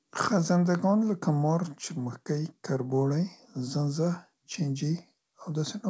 خزنده ګان لکه مار، چرمښکۍ، کربوړی، ځنځه، چنجي او داسې